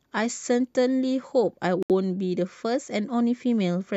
I certainly hope I won't be the first and only female